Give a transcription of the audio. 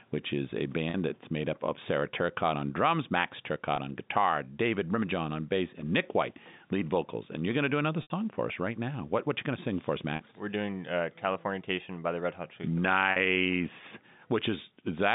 which is a band that's made up of Sarah Turcotte on drums, Max Turcotte on guitar, David Brimigion on bass, and Nick White, lead vocals. And you're going to do another song for us right now. What, what you going to sing for us, Max? We're doing uh, Californication by the Red Hot Chili Peppers. Nice which is exactly